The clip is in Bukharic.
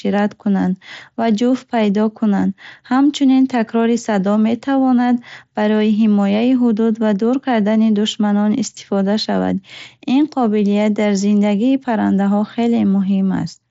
муошират кунанд ва ҷуфт пайдо кунанд. Ҳамчунин, такрори садо метавонад барои ҳимояи ҳудуд ва дур кардани душманон истифода шавад. Ин қобилият дар зиндагии паррандаҳо хеле муҳим аст.